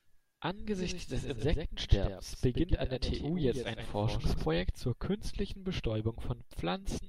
Angesichts des Insektensterbens beginnt an der TU jetzt ein Forschungsprojekt zur künstlichen Bestäubung von Pflanzen.